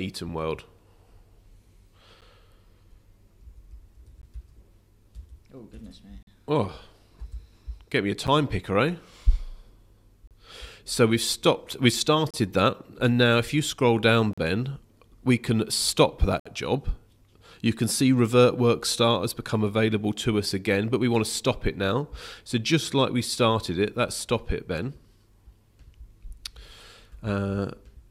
EToN world. goodness me. Oh, get me a time picker, eh? So we've stopped, we've started that, and now if you scroll down, Ben, we can stop that job. You can see revert work start has become available to us again, but we want to stop it now. So just like we started it, that's stop it, Ben. Uh,